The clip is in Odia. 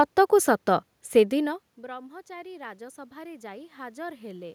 ସତକୁସତ ସେଦିନ, ବ୍ରହ୍ମଚାରୀ ରାଜସଭାରେ ଯାଇ ହାଜର୍ ହେଲେ ।